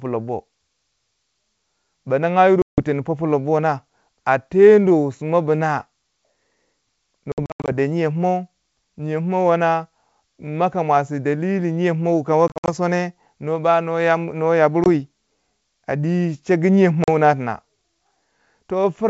bulo bo, ba nanga yiro twend a pula bo nah a teno sima bina nwo ba ba de nyiyau pimau nyiyau pima wo ma maka mausi dalili nyiyau pima wu ka ma soneh nwo ba nwo ya buri a diu chegu nyiyau pina tina toh pira